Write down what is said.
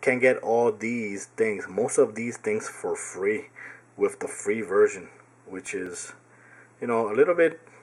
can get all these things, most of these things for free with the free version, which is, you know, a little bit,